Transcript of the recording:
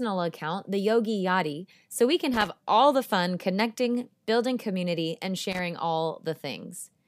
account, The Yogi Yadi, so we can have all the fun connecting, building community, and sharing all the things.